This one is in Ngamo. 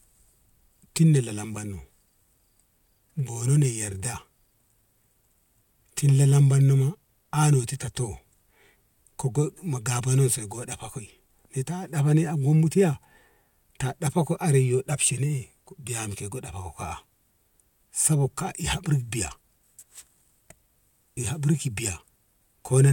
tin na lalamban no gono nei yarda tin na lalamban na ma ano ta tot to ko go ta bonen se go ɗafan se go ɗafa koi ɗafa gommu tiya ta ɗafa ko are yo ɗafshe ne`e biyam ke ɗafa ka`a sabab ka iya habri biya i habri ki biya go nan